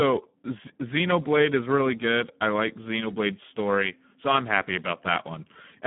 So Z- Xenoblade is really good. I like Xenoblade's story, so I'm happy about that one.